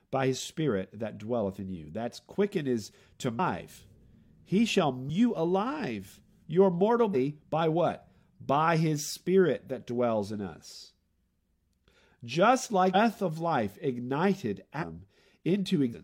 by his spirit that dwelleth in you. That's quicken is to alive. He shall make you alive, your mortal body, by what? By his spirit that dwells in us. Just like breath of life ignited Adam into existence,